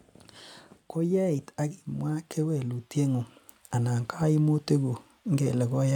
ko yeeit ak imwaa kewelutie ngung anan koimutikuk ngele koyait